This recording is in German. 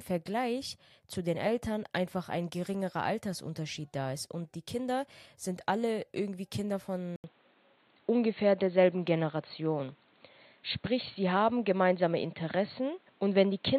Vergleich zu den Eltern einfach ein geringerer Altersunterschied da ist. Und die Kinder sind alle irgendwie Kinder von ungefähr derselben Generation. Sprich, sie haben gemeinsame Interessen. Und wenn die Kinder